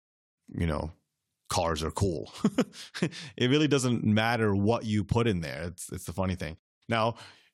you know, cars are cool. it really doesn't matter what you put in there. It's it's the funny thing. Now,